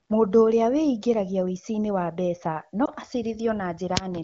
Mũndũ ũrĩa wĩingĩragia ũici-inĩ wa mbeca no acirithio na njĩra nene.